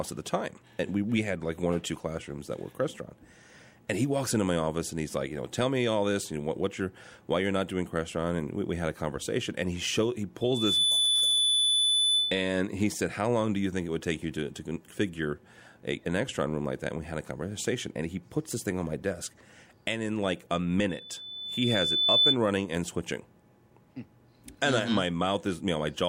at the time, and we, we had like one or two classrooms that were Crestron. And he walks into my office, and he's like, you know, tell me all this, you know, what, why you're not doing Crestron, and we, we had a conversation, and he show he pulls this box out, and he said, how long do you think it would take you to to configure a, an Extron room like that? And we had a conversation, and he puts this thing on my desk, and in like a minute, he has it up and running and switching and mm-hmm. I, my mouth is you know my jaw